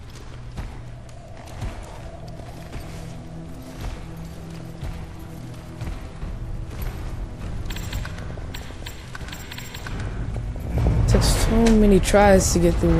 Took so many tries to get through